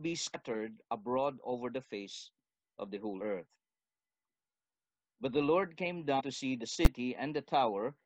be scattered abroad over the face of the whole earth. But the Lord came down to see the city and the tower